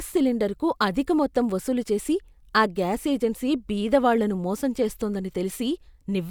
సిలిండర్కు అధిక మొత్తం వసూలు చేసి ఆ గ్యాస్ ఏజెన్సీ బీద వాళ్ళను మోసం చేస్తోందని తెలిసి